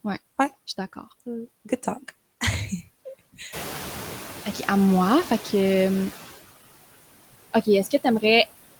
Ouais. Ouais. Je suis d'accord. Mm, good talk. OK, à moi, fait que... Euh, OK, est-ce que tu aimerais